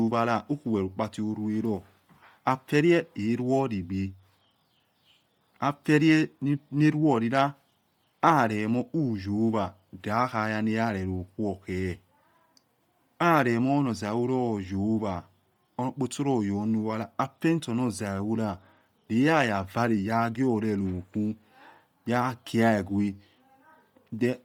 highiwelokpa huruelo afelieu eruoligbo nfelieh na ruolila alemohuyowa lahayana arelo khuorkhe alomo orno ozaivo oyowa onor opotso huyonowala hunafenisuno ozaiovo leyaya vare yakhior relohu yakiagwe then